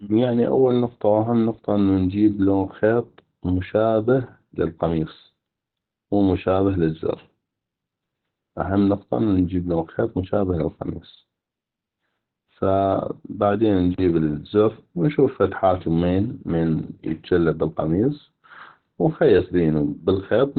يعني اول نقطه واهم نقطه نجيب لو خيط مشابه للقميص مو مشابه للزر اهم نقطه انو نجيب لون خيط مشابه للقميص ف بعدين نجيب الزر ونشوف فتحاتو مين مين يتجلب بالقميص ونخيط بينو بالخيط